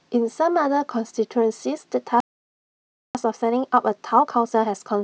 in some other constituencies the task of setting up A Town Council has